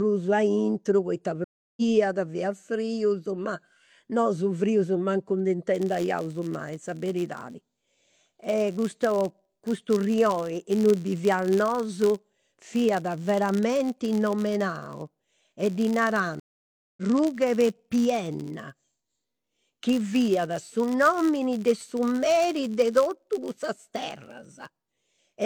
prus aintru poita proiat, fia frius, ma, nosu frius mancu nd'intendaiaus mai, sa beridadi. Custu, custu rioni innui biviaus nosu fiat veramenti nomenau e ddi narant ruga 'e Pepi Enna. Chi fiat su nomini de su meri de totus cussa terras. Est